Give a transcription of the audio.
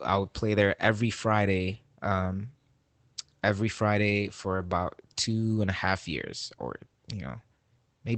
I would play there every Friday, um, every Friday for about two and a half years or, you know, maybe